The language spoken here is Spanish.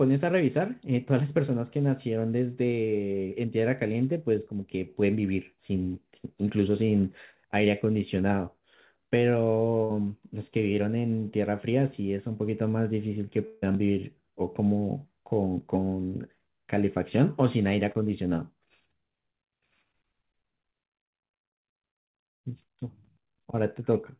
pones a revisar, eh, todas las personas que nacieron desde en tierra caliente, pues como que pueden vivir sin, sin- incluso sin aire acondicionado. Pero los que vivieron en tierra fría sí es un poquito más difícil que puedan vivir o como con, con calefacción o sin aire acondicionado. Listo. Ahora te toca.